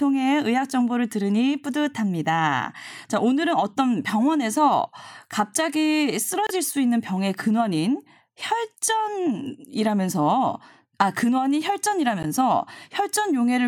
통해 의학 정보를 들으니 뿌듯합니다. 자, 오늘은 어떤 병원에서 갑자기 쓰러질 수 있는 병의 근원인 혈전이라면서 아, 근원이 혈전이라면서 혈전 용해를